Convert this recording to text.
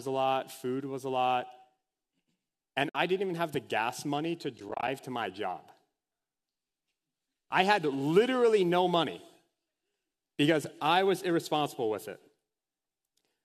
a lot, food was a lot, and I didn't even have the gas money to drive to my job. I had literally no money because I was irresponsible with it.